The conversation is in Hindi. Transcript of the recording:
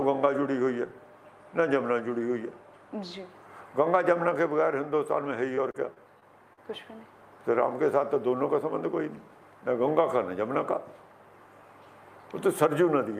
गंगा जुड़ी हुई है ना जमुना जुड़ी हुई है जी गंगा जमुना के बगैर हिंदुस्तान में है ही और क्या कुछ भी नहीं तो राम के साथ तो दोनों का संबंध कोई नहीं ना गंगा का ना जमुना का वो तो सरजू नदी